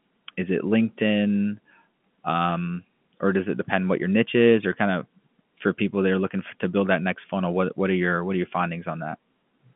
is it LinkedIn? Um, or does it depend what your niche is or kind of for people that are looking for, to build that next funnel? What, what are your, what are your findings on that?